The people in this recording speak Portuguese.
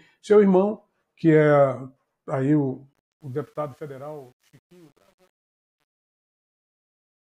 Seu irmão, que é aí o, o deputado federal Chiquinho Brazão, também preso nesse momento pela